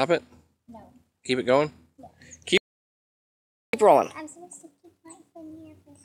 it? No. Keep it going? Keep rolling. I'm supposed to keep my here